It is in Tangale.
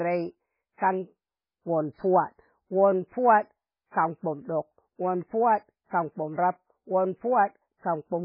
sẹrẹị kan wọn pụwa. wọn pụwa kan kpọm ɗọk. wọn pụwa kan kpọm rap. wọn pụwa kan kpọm